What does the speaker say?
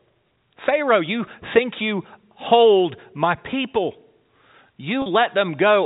Pharaoh, you think you hold my people. You let them go,